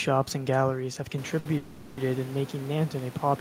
shops and galleries have contributed in making Nanton a popular